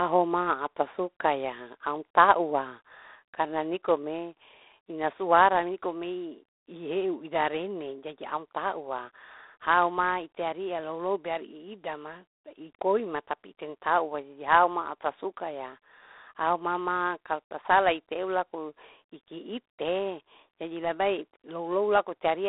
Haho ma ata suka ya am aum tauwa karna nikome ina suara niko me ihe eu ida rene jaji am tauwa haho ma ite aria lou, lou biar iidama ikoi mata pute am tauwa jadi au tasukaya au mama kalu tasala iteu laku iki ite lalida bai lou lou takota rie